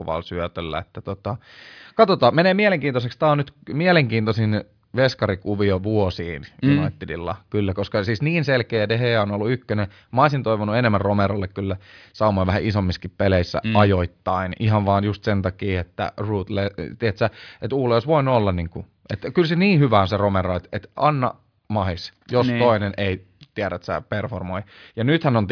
syötöllä, että tota, katsotaan, menee mielenkiintoiseksi, tämä on nyt mielenkiintoisin veskarikuvio vuosiin mm. Unitedilla. Kyllä, koska siis niin selkeä De Gea on ollut ykkönen. Mä olisin toivonut enemmän Romerolle kyllä saamaan vähän isommiskin peleissä mm. ajoittain. Ihan vaan just sen takia, että, Root, että Ule olisi voinut olla niin kuin, että kyllä se niin hyvä on se Romero, että, että anna mahis, jos niin. toinen ei tiedä, että sä performoi. Ja nythän on